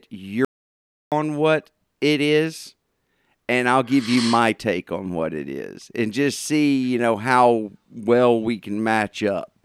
your on what it is, and I'll give you my take on what it is, and just see you know how well we can match up.